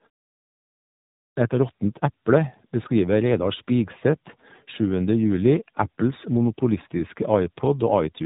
"Et råttent eple" beskriver Reidar Spigseth 7. juli Apples monopolistiske iPod- og